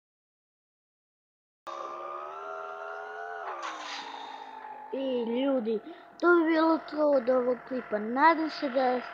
I ljudi, to bi bilo to od ovog klipa. Nadam se da